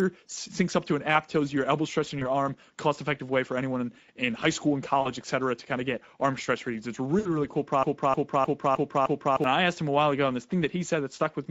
syncs up to an app, tells you your elbow stress in your arm, cost effective way for anyone in, in high school and college, etc., to kind of get arm stress readings. It's a really, really cool product. And I asked him a while ago, and this thing that he said that stuck with